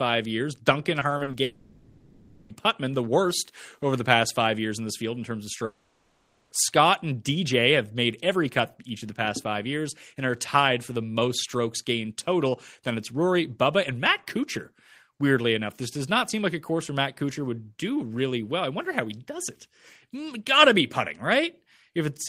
five years. Duncan, Harman, Gay, Putnam, the worst over the past five years in this field in terms of strokes Scott and DJ have made every cut each of the past five years and are tied for the most strokes gained total. Then it's Rory, Bubba, and Matt Kuchar. Weirdly enough, this does not seem like a course where Matt Kuchar would do really well. I wonder how he does it. Mm, gotta be putting, right? if it's